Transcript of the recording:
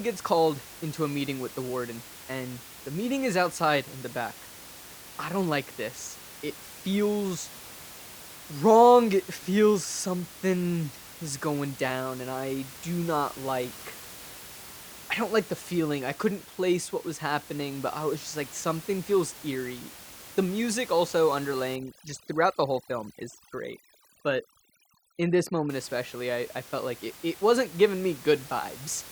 gets called into a meeting with the warden, and the meeting is outside in the back. I don't like this. It feels wrong. It feels something is going down, and I do not like. I don't like the feeling. I couldn't place what was happening, but I was just like, something feels eerie. The music also underlaying just throughout the whole film is great, but in this moment especially, I, I felt like it, it wasn't giving me good vibes.